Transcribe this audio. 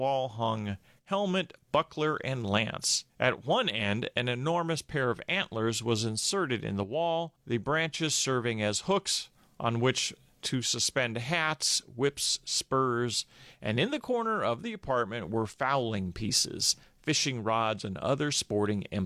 wall hung helmet, buckler, and lance. At one end, an enormous pair of antlers was inserted in the wall, the branches serving as hooks on which to suspend hats, whips, spurs, and in the corner of the apartment were fowling pieces, fishing rods, and other sporting